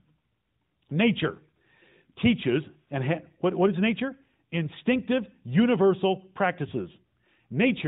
Nature teaches, and ha- what, what is nature? Instinctive, universal practices. Nature